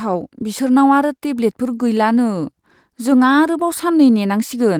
बिसोरनाव आरो टेब्लेटफोर गैलानो! जों आरोबाव साननै नेनांसिगोन।